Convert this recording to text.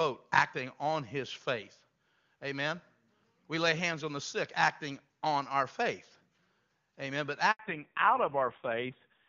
boat acting on his faith. Amen. We lay hands on the sick acting on our faith. Amen. But acting out of our faith